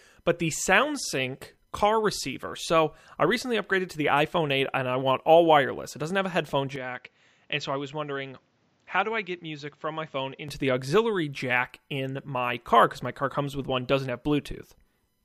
But the SoundSync car receiver. So, I recently upgraded to the iPhone 8 and I want all wireless. It doesn't have a headphone jack. And so, I was wondering how do I get music from my phone into the auxiliary jack in my car? Because my car comes with one, doesn't have Bluetooth.